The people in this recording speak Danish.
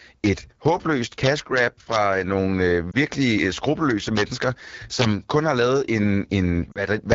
et håbløst cash grab fra øh, nogle øh, virkelig øh, skrupelløse mennesker, som kun har lavet en, en der, hvad